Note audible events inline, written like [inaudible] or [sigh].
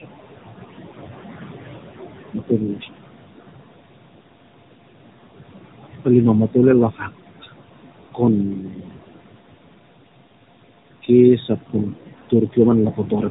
matol ep [noise] falino matol el wakak ap khon kes ap khon tur kiom la potor